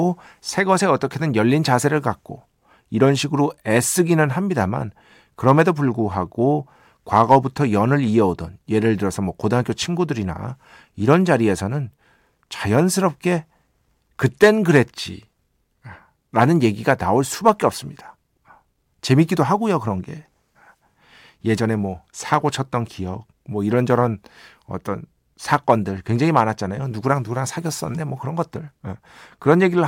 새 것에 어떻게든 열린 자세를 갖고 이런 식으로 애쓰기는 합니다만 그럼에도 불구하고 과거부터 연을 이어오던 예를 들어서 뭐 고등학교 친구들이나 이런 자리에서는 자연스럽게 그땐 그랬지 라는 얘기가 나올 수밖에 없습니다. 재밌기도 하고요, 그런 게. 예전에 뭐 사고 쳤던 기억, 뭐 이런저런 어떤 사건들 굉장히 많았잖아요. 누구랑 누구랑 사귀었었네 뭐 그런 것들 어. 그런 얘기를